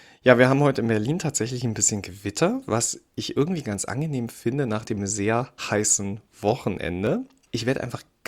Ja, wir haben heute in Berlin tatsächlich ein bisschen Gewitter, was ich irgendwie ganz angenehm finde nach dem sehr heißen Wochenende. Ich werde einfach